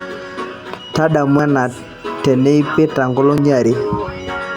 tadamu ena teneipita nkolongi are